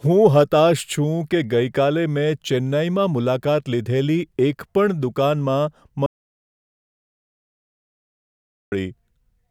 હું હતાશ છું કે ગઈકાલે મેં ચેન્નઈમાં મુલાકાત લીધેલી એક પણ દુકાનમાં મળી.